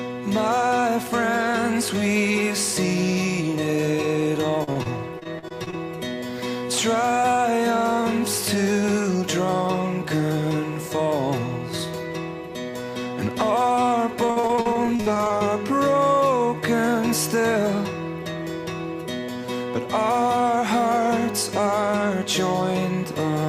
My friends, we've seen it all Triumphs to drunken falls And our bones are broken still but our hearts are joined